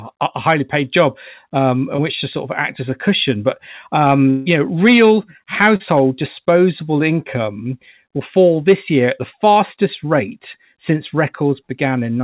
a highly paid job um, which to sort of act as a cushion but um, you know real household disposable income will fall this year at the fastest rate since records began in